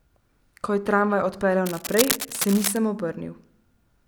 Ko je tramvaj odpeljal naprej, se nisem obrnil.